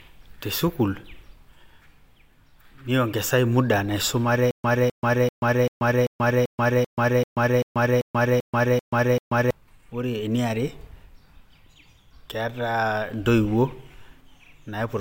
tesukuul, niongesai muda naisumare Ore eniare, keeta intoiwuo naipot